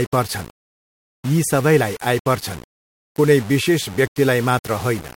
आइपर्छन्, यी सबैलाई आइपर्छन्, कुनै विशेष व्यक्तिलाई मात्र होइन।